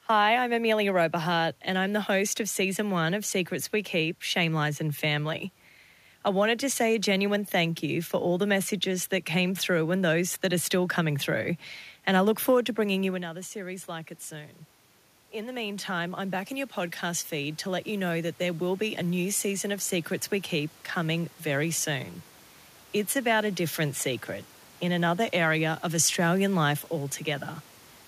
Hi, I'm Amelia Oberhardt, and I'm the host of season one of Secrets We Keep Shame, Lies, and Family. I wanted to say a genuine thank you for all the messages that came through and those that are still coming through, and I look forward to bringing you another series like it soon. In the meantime, I'm back in your podcast feed to let you know that there will be a new season of Secrets We Keep coming very soon. It's about a different secret in another area of Australian life altogether